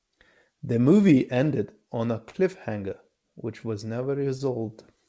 The movie ended on a cliffhanger, which was never resolved.